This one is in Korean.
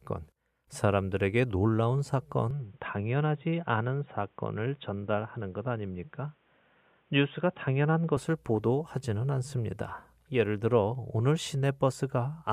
사건, 사람들에게 놀라운 사건, 당연하지 않은 사건을 전달하는 것 아닙니까? 뉴스가 당연한 것을 보도하지는 않습니다. 예를 들어 오늘 시내버스가